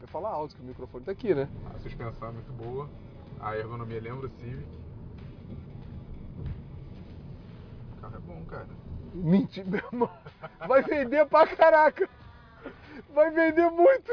para falar alto, que o microfone tá aqui, né? A suspensão é muito boa. A ergonomia lembra o Civic. O carro é bom, cara. Mentira, meu irmão. Vai vender pra caraca. Vai vender muito.